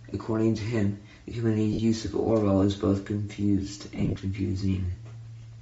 According to him, the "Committee's use of Orwell is both confused and confusing".